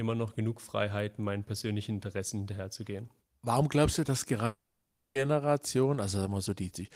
immer noch genug Freiheit, meinen persönlichen Interessen hinterherzugehen. Warum glaubst du, dass gerade Generation, also sagen wir so die